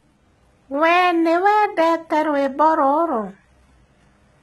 Wee nĩwendete rwĩmbo rũrũ?